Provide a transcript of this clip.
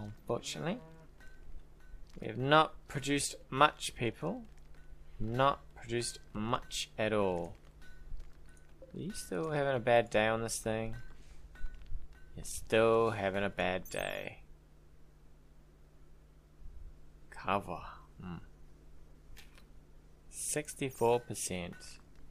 unfortunately. We have not produced much people not produced much at all. Are you still having a bad day on this thing? You're still having a bad day. Cover. 64%.